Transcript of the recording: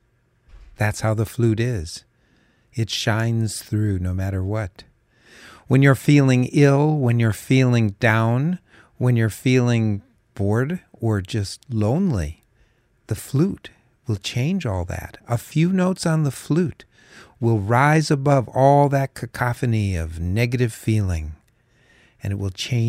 That's how the flute is. It shines through no matter what. When you're feeling ill, when you're feeling down, when you're feeling bored or just lonely, the flute will change all that. A few notes on the flute will rise above all that cacophony of negative feeling, and it will change